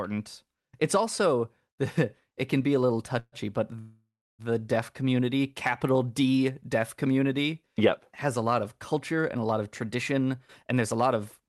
important it's also the it can be a little touchy, but the deaf community, capital D deaf community, yep, has a lot of culture and a lot of tradition, and there's a lot of